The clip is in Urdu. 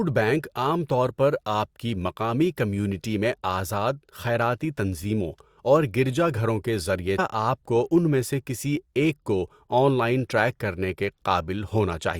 بینک عام طور پر آپ کی مقامی کمیونٹی میں آزاد خیراتی تنظیموں اور گرجا گھروں کے ذریعہ آپ کو ان میں سے کسی ایک کو آن لائن ٹریک کرنے کے قابل ہونا چاہئے۔